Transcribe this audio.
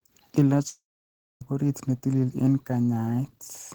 Ilaach ab orit netilil eng' kanyaeet